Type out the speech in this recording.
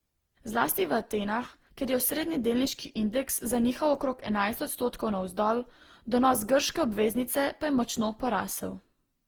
Zlasti v Atenah, kjer je osrednji delniški indeks zanihal okrog enajst odstotkov navzdol, donos grške obveznice pa je močno porasel.